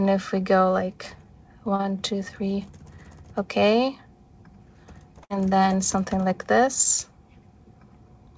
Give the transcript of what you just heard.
and if we go like one two three okay and then something like this